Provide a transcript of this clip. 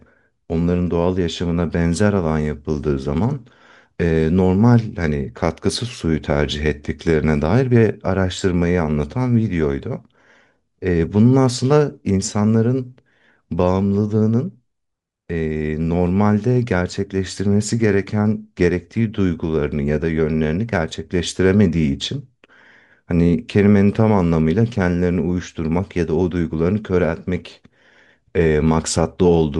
onların doğal yaşamına benzer alan yapıldığı zaman e, normal hani katkısız suyu tercih ettiklerine dair bir araştırmayı anlatan videoydu. E, bunun aslında insanların bağımlılığının e, normalde gerçekleştirmesi gereken gerektiği duygularını ya da yönlerini gerçekleştiremediği için hani kelimenin tam anlamıyla kendilerini uyuşturmak ya da o duygularını köreltmek e, maksatlı